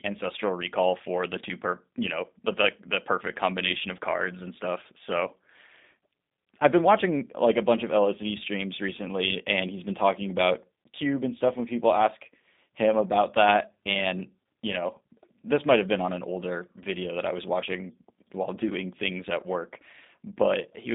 ancestral recall for the two per you know the the perfect combination of cards and stuff so I've been watching like a bunch of LSV streams recently, and he's been talking about Cube and stuff when people ask him about that. And, you know, this might have been on an older video that I was watching while doing things at work. But he